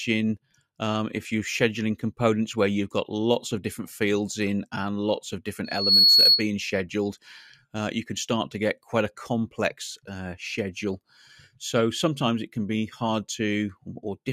imagine um, if you're scheduling components where you've got lots of different fields in and lots of different elements that are being scheduled, uh, you can start to get quite a complex uh, schedule. So sometimes it can be hard to or